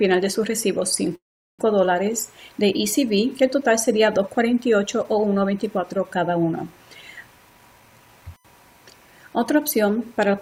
final de sus recibos 5 dólares de ECB, que el total sería 2.48 o 1.24 cada uno. Otra opción para los